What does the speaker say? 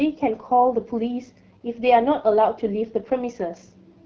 they can call the police if they are not allowed to leave the premises